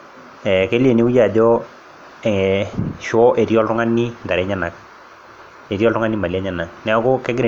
ee kelio ene wueji ajo ee shoo etii oltung'ani ntare enyenak etii oltung'ani male eneyenak. Neeku kegira